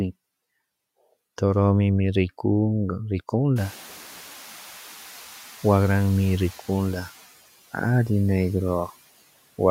toromi mi rikunga rikunla wagrami rinkunla ari negro